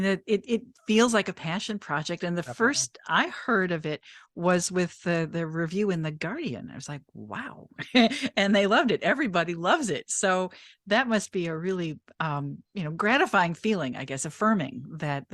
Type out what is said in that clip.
it it feels like a passion project. And the Definitely. first I heard of it was with the the review in the Guardian. I was like, wow, and they loved it. Everybody loves it. So that must be a really um, you know gratifying feeling, I guess, affirming that,